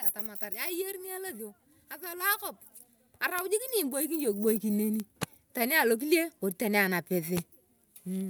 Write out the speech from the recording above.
atamatar ai eringa elosoi asalu akwap asiwor jik ni eboikin iyona kiboikin neni asalu akwap aliwori jik ni eboikin iyung kiboikin neni tani alokile wori tani aanese.